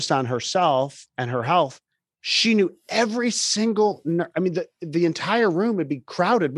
on herself and her health she knew every single ner- i mean the, the entire room would be crowded